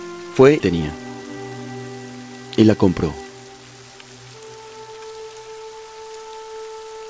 Fue tenía y la compró.